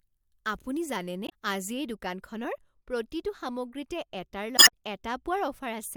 আপুনি জানেনে আজি এই দোকানখনৰ প্ৰতিটো সামগ্ৰীতে এটাৰ লগত এটা পোৱাৰ অফাৰ আছে?